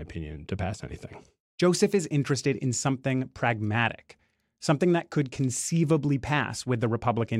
opinion, to pass anything. Joseph is interested in something pragmatic, something that could conceivably pass with the Republicans